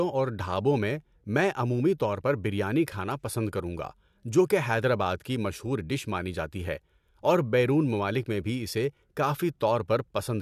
اور ڈھابوں میں مَیں عمومی طور پر بریانی کھانا پسند کروں گا جو کہ حیدر آباد کی مشہور ڈش مانی جاتی ہے اور بیرون ممالک میں بھی اسے کافی طور پر پسند